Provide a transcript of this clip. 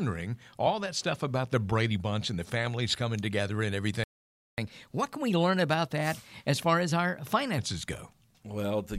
wondering, all that stuff about the Brady Bunch and the families coming together and everything. What can we learn about that? at as far as our finances go? Well, you